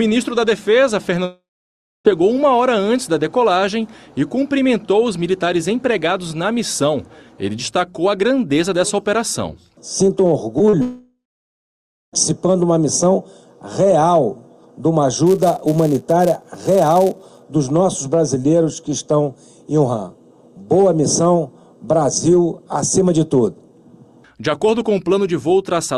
ministro da Defesa, Fernando chegou uma hora antes da decolagem e cumprimentou os militares empregados na missão. Ele destacou a grandeza dessa operação. Sinto orgulho participando de uma missão real, de uma ajuda humanitária real dos nossos brasileiros que estão em Wuhan. Boa missão, Brasil acima de tudo. De acordo com o plano de voo traçado